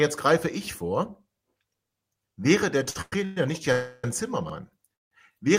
jetzt greife ich vor. Wäre der Trainer nicht Jan Zimmermann, Wäre